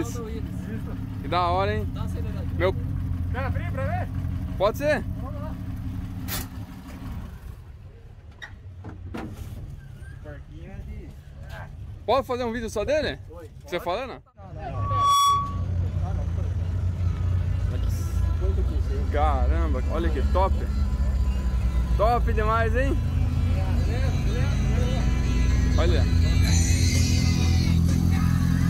Que da hora, hein? Dá uma Meu... Quer abrir pra ver? Pode ser? Vamos lá. Parquinho é de... Pode fazer um vídeo só dele? Oi, Você falando? Ah, Caramba, olha que top! Top demais, hein? Olha!